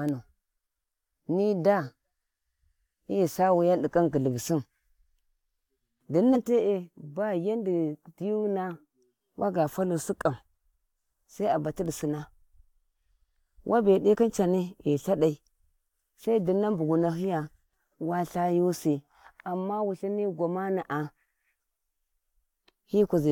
ni da hi sa wuga di ƙhi ghullhubusin dinnan tee ba yaudi diyu waga takusi ƙan, sai a bati disinna wabe di khin cani ghi lthadai, sai dinnan buwu nahiya wa lthayusi amma wulthin ni gwamanaa hi kuʒi